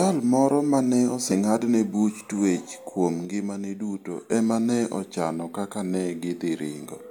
Jal moro ma ne oseng'adne buch twech kuom ngimane duto ema ne ochano kaka ne gidhi ringo.